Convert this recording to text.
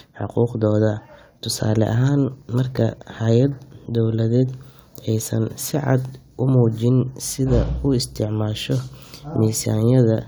laan,